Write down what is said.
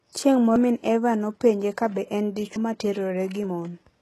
Chieng' moro min Eva nopenje kabe en dichwo ma terore gi mon.